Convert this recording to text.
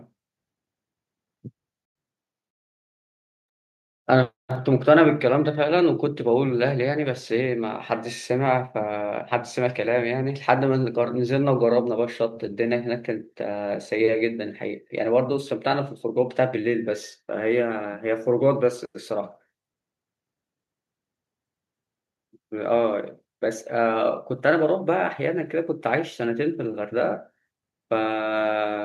انا كنت مقتنع بالكلام ده فعلا وكنت بقول لاهلي يعني بس ايه ما حدش سمع فحد سمع كلام يعني لحد ما نجر- نزلنا وجربنا بقى الشط الدنيا هناك كانت آه، سيئه جدا الحقيقه يعني برضه استمتعنا في الخروجات بتاع بالليل بس فهي هي خروجات بس الصراحه اه بس آه كنت انا بروح بقى احيانا كده كنت عايش سنتين في الغردقه ف